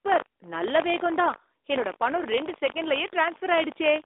நல்ல வேகம்தான். என்னோட பணம் ரெண்டு செகண்ட்லயே ட்ரான்ஸ்ஃபர் ஆயிடுச்சே.